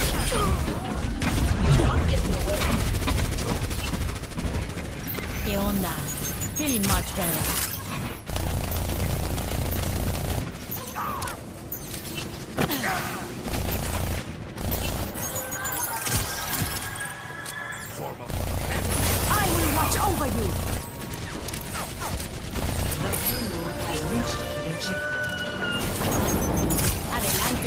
much better.